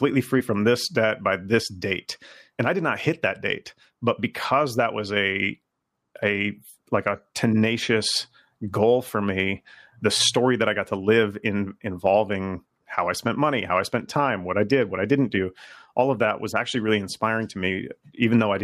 free from this debt by this date. And I did not hit that date. But because that was a, a, like a tenacious goal for me, the story that I got to live in involving how I spent money, how I spent time, what I did, what I didn't do, all of that was actually really inspiring to me. Even though I